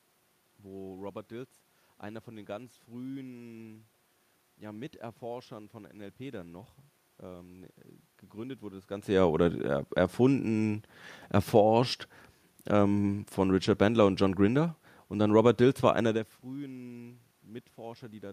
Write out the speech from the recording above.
Wo Robert Dills, einer von den ganz frühen ja, Miterforschern von NLP dann noch, ähm, gegründet wurde das Ganze ja oder erfunden, erforscht ähm, von Richard Bandler und John Grinder. Und dann Robert Dills war einer der frühen Mitforscher, die